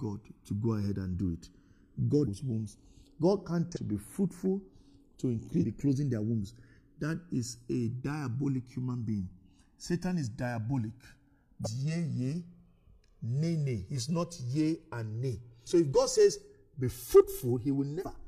God to go ahead and do it. God people's wombs. God can't to be fruitful to increase be closing their wombs. That is a diabolic human being. Satan is diabolic. is yea, yea, nay, nay. He's not yea and nay. So if God says, be fruitful, he will never